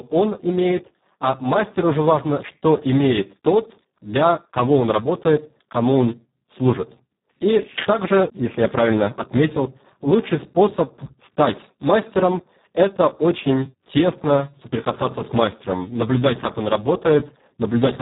он имеет, а мастеру уже важно, что имеет тот, для кого он работает, кому он служит. И также, если я правильно отметил, лучший способ стать мастером – это очень тесно соприкасаться с мастером, наблюдать, как он работает, наблюдать,